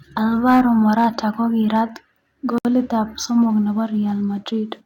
Alvaro Morata ko kirat golit tab somok nebo Real Madrid.